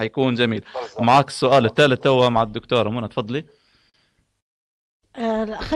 حيكون جميل معك السؤال الثالث هو مع الدكتوره منى تفضلي آه، خلينا